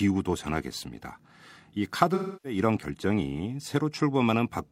기우도 전하겠습니다. 이 카드사들의 이런 결정이 새로 출범하는 박근혜